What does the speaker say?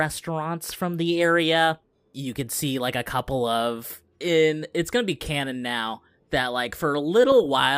restaurants from the area. You can see like a couple of in it's gonna be canon now that like for a little